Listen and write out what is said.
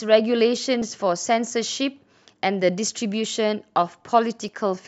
regulations for censorship and the distribution of political